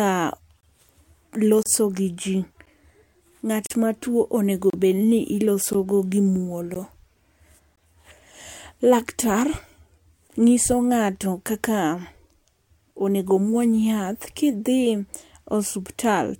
loso gi ji. Ngát ma two onego bed ni iloso go gi muolo. Laktar ngíso ngáto kaka onego omwony yath. Kidhi osiptal,